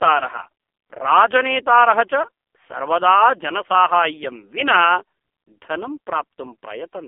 राजनेतारः च सर्वदा जनसाहाय्यं विना धनं प्राप्तुं प्रयतन्ते।